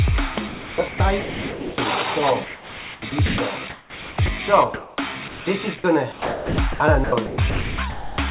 that's how easy it is to install and stuff. So, this is gonna hurt. I don't know